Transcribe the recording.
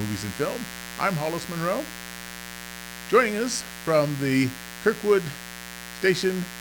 movies and film. I'm Hollis Monroe. Joining us from the Kirkwood station,